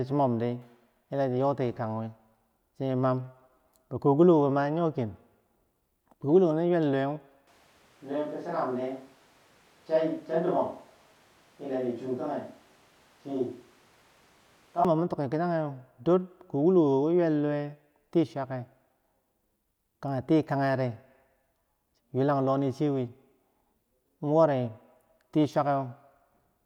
chi la chi yotenkanwi, bikokila no yuwel luwe, bo chirandi chiyan dobob, yila chi chu kane nin kambo mi tiki kichaneu, bikokilokom ki yuweu luwe tii chiike, kanye tikanyere, wori tii suwake